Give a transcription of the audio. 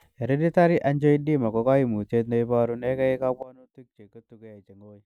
Hereditary angioedema ko koimutiet neiborunengei kobwonutik cheketukei cheng'oi.